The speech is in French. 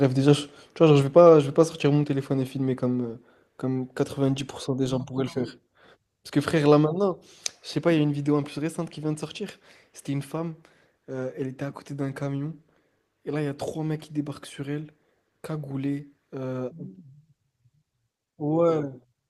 bref, déjà, je- tu vois, genre, je vais pas, je vais pas sortir mon téléphone et filmer comme euh, comme 90% des gens pourraient le faire. Parce que frère, là maintenant, je sais pas, il y a une vidéo un plus récente qui vient de sortir. C'était une femme, euh, elle était à côté d'un camion et là il y a trois mecs qui débarquent sur elle, cagoulés. euh, Ouais.